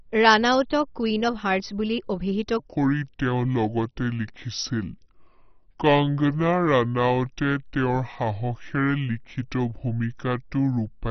ৰানাউতক 'queen of hearts' বুলি অভিহিত কৰি তেওঁ লগতে লিখিছিল, 'কঙ্গনা ৰানাউতে তেওঁৰ সাহসেৰে লিখিত ভূমিকাটো